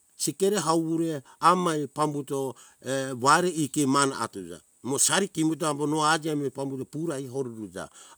sikere au ure amai pambuto err vari iki mana atuza mo sari kimito amo aja mi pambuto puro ai horuruja